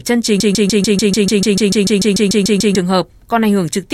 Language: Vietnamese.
chân chính trường hợp còn ảnh hưởng trực tiếp